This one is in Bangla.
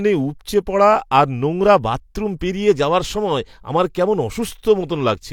উপচে পড়া আর নোংরা বাথরুম পেরিয়ে যাওয়ার সময় আমার কেমন অসুস্থ মতো লাগছিলো।